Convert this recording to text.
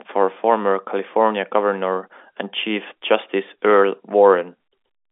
for former California Governor and Chief Justice Earl Warren.